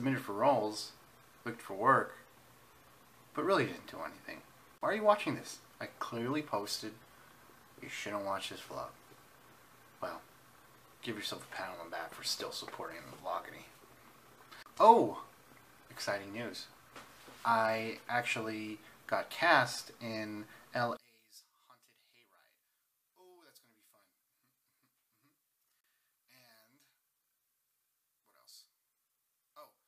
Submitted for roles. Looked for work but really didn't do anything. Why are you watching this? I clearly posted you shouldn't watch this vlog. Well, give yourself a pat on the back for still supporting the vloggity. Oh! Exciting news. I actually got cast in LA's Haunted Hayride. Oh, that's going to be fun. and what else?